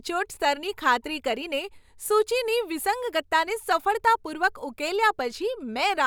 સચોટ સ્તરની ખાતરી કરીને, સૂચીની વિસંગતતાને સફળતાપૂર્વક ઉકેલ્યા પછી, મેં